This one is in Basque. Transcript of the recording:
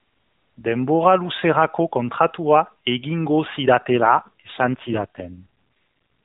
Denbora luzerako kontratua egingo zidatela esan zidaten.